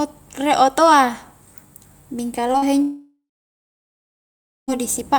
riek otoa mingka lohe injo kodi